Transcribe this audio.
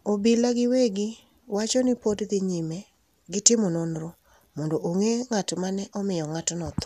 Obila giwegi wacho ni pod dhi nyime gi timo nonro mondo ong’e ng’at ma ne omiyo ng’atno tho.